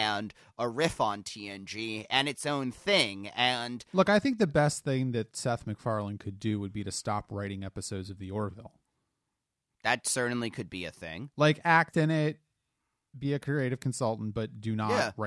and a riff on TNG and its own thing. And look, I think the best thing that Seth MacFarlane could do would be to stop writing episodes of The Orville. That certainly could be a thing. Like act in it, be a creative consultant, but do not yeah.